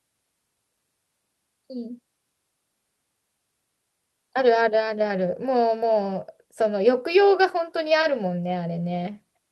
うんあるあるあるある。もうもう、その抑揚が本当にあるもんね、あれね。